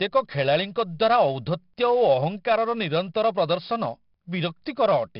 ଖେଳାଳିଙ୍କ ଦ୍ୱାରା ଔଦ୍ଧତ୍ୟ ଓ ଅହଙ୍କାରର ନିରନ୍ତର ପ୍ରଦର୍ଶନ ବିରକ୍ତିକର ଅଟେ।